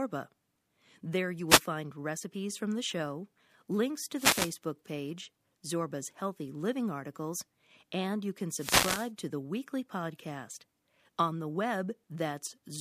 Zorba. There you will find recipes from the show, links to the Facebook page, Zorba's Healthy Living articles, and you can subscribe to the weekly podcast. On the web, that's